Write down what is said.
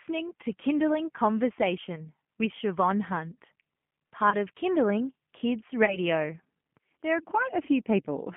listening to Kinderling Conversation with Siobhan Hunt, part of Kinderling Kids Radio. There are quite a few people